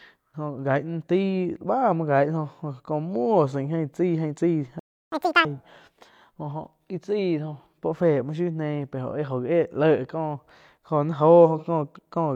gain náh taí báh muo gain na jóh co muo sain ain chaíh ain chai tai jo-jo ih chí oh puo fé muo shiú neí pe oh éh léh ko nai oh óh ko